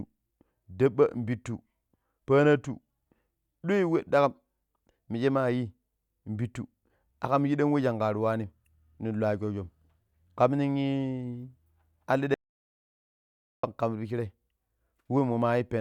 daɓɓa npittu, paanatu ɗoi wei ɗakkam mishe ma yi npittu, akam shiɗam we shinka ar weenim, nin loa sho- shom. Kam nin alaɗe pan kam ti pishirai. Wee mommo ma yi,